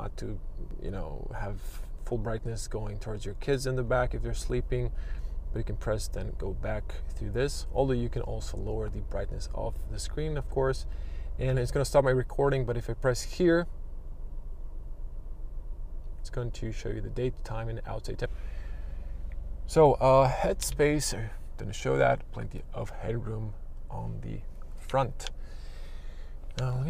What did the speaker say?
not to, you know, have full brightness going towards your kids in the back if they're sleeping, but you can press then go back through this. Although you can also lower the brightness of the screen, of course, and it's gonna stop my recording, but if I press here, it's going to show you the date, time, and outside temperature. So uh, head I'm uh, gonna show that, plenty of headroom on the front. Now let me